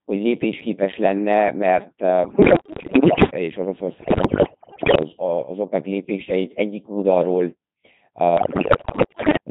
hogy lépésképes lenne, mert um, Putin és Oroszország blokkálta az, az OPEC lépéseit egyik oldalról az Irán, az